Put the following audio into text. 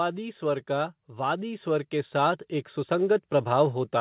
स्वर का वादी स्वर के साथ एक सुसंगत प्रभाव होता है।